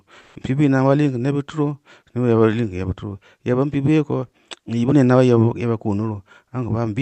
n pi, bu ina ba liin keu nebid doo, npi, bu ina ba liin keu yebbid do, yeba n pi’bu yei ko n nyi bu neenu ba yeba ko’n nuroo, amko n